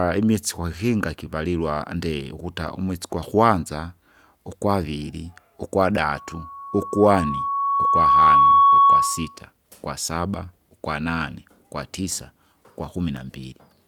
imwesi kwakikinga kivalirwa andi ukuta; umwesi gwakwanza, ukwaviri, ukwadatu, ukwane, ukwahano, ukwasita, ukwasaba, ukwanane, ukwanane, ukwatisa, ukwa kumi nambili.